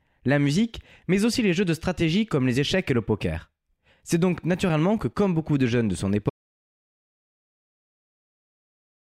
la musique, mais aussi les jeux de stratégie comme les échecs et le poker. C'est donc naturellement que, comme beaucoup de jeunes de son époque,